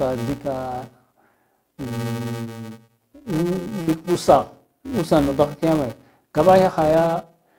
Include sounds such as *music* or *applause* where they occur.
dika *hesitation* dik usa usana baku kiyame nga bakh yakhaya